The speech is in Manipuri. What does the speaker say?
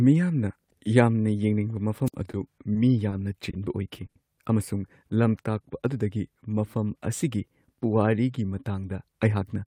ꯃꯤꯌꯥꯝꯅ ꯌꯥꯝꯅ ꯌꯦꯡꯅꯤꯡꯕ ꯃꯐꯝ ꯑꯗꯨ ꯃꯤ ꯌꯥꯝꯅ ꯆꯤꯟꯕ ꯑꯣꯏꯈꯤ, ꯑꯃꯁꯨꯡ ꯂꯝꯇꯥꯛꯄ ꯑꯗꯨꯗꯒꯤ ꯃꯐꯝ ꯑꯁꯤꯒꯤ ꯄꯨꯋꯥꯔꯤꯒꯤ ꯃꯇꯥꯡꯗ ꯑꯩꯍꯥꯛꯅ